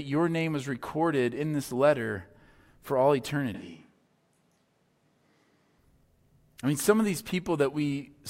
your name was recorded in this letter for all eternity? I mean, some of these people that we